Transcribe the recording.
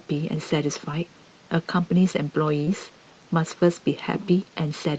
happy and satisfied a company's employees must first be happy and